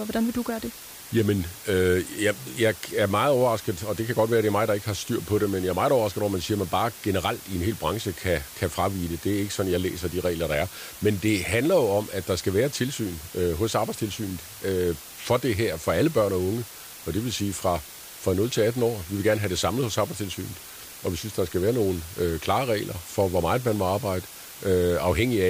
Hvordan vil du gøre det? Jamen, øh, jeg, jeg er meget overrasket, og det kan godt være, at det er mig, der ikke har styr på det, men jeg er meget overrasket over, at man siger, at man bare generelt i en hel branche kan, kan fravige det. Det er ikke sådan, jeg læser de regler, der er. Men det handler jo om, at der skal være tilsyn øh, hos Arbejdstilsynet øh, for det her, for alle børn og unge, og det vil sige fra fra 0 til 18 år. Vi vil gerne have det samlet hos Arbejdstilsynet, og vi synes, der skal være nogle øh, klare regler for, hvor meget man må arbejde, øh, afhængig